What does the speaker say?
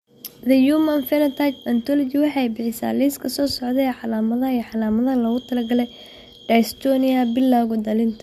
Human Phenotype Ontology waxay bixisaa liiska soo socda ee calaamadaha iyo calaamadaha loogu talagalay dystonia bilawga dhallinta.